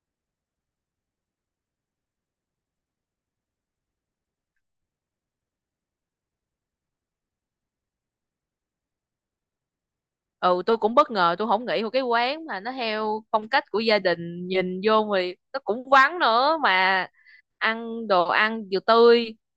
ừ tôi cũng bất ngờ tôi không nghĩ một cái quán mà nó theo phong cách của gia đình nhìn vô thì nó cũng vắng nữa mà ăn đồ ăn vừa tươi